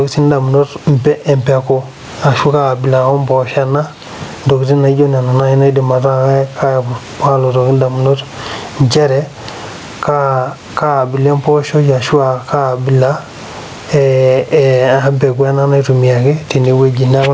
siiedamunot Ajo kapeku omboshok ena ashu kabilaa neeku ntokitin naijio nena najii naidim ataa kalotoki ndamunot njere kabila emboshok ashu kabila embeku naitumiai tenewueji neeku